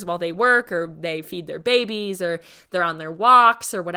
while they work or they feed their babies or they're on their walks or whatever